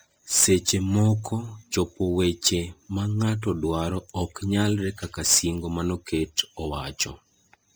Seche moko, chopo weche ma ng'ato dwaro ok nyalre kaka singo manoket owacho.